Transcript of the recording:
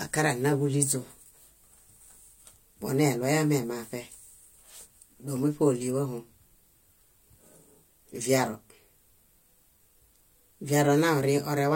Bakara nna búɭiźo, moneɭoyami emafe, dómuṗe óliwahom. Viaro, viaro naorẽwahom.